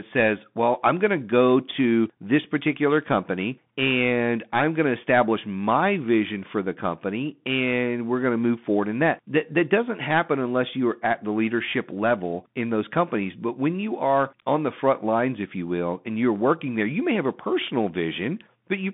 says, well, I'm going to go to this particular company and I'm going to establish my vision for the company and we're going to move forward in that. That that doesn't happen unless you are at the leadership level in those companies, but when you are on the front lines if you will and you're working there, you may have a personal vision but you